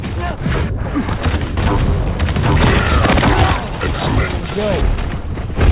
Excellent. Go.